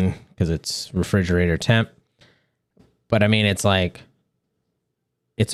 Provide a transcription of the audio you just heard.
because it's refrigerator temp. But I mean, it's like it's